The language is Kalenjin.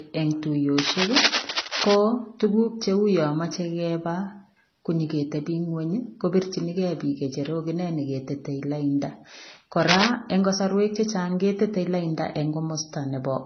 en tuyosuek ii ko tuguuk che huyaan machei kebaa ko nyoketebii kweeny ii kobirchinigei biik ngecherook inei ne ke tetei laindaa kora en kasarweek chechaang ke tetei laindaa en komostaa nebo